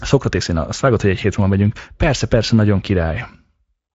én azt vágott, hogy egy hét múlva megyünk. Persze, persze, nagyon király.